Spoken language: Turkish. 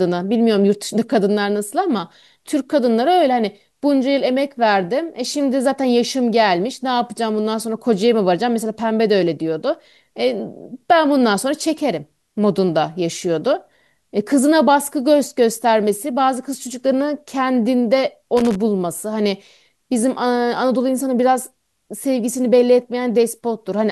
kadını bilmiyorum yurt dışında kadınlar nasıl ama Türk kadınları öyle hani bunca yıl emek verdim. E şimdi zaten yaşım gelmiş. Ne yapacağım bundan sonra kocaya mı varacağım? Mesela Pembe de öyle diyordu. E, ben bundan sonra çekerim modunda yaşıyordu. E, kızına baskı göz göstermesi, bazı kız çocuklarının kendinde onu bulması. Hani bizim e, Anadolu insanı biraz sevgisini belli etmeyen despottur. Hani